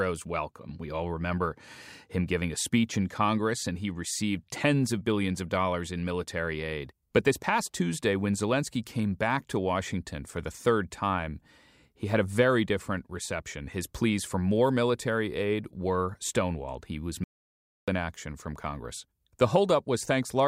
welcome. We all remember him giving a speech in Congress, and he received tens of billions of dollars in military aid. But this past Tuesday, when Zelensky came back to Washington for the third time, he had a very different reception. His pleas for more military aid were stonewalled. He was inaction from Congress. The holdup was thanks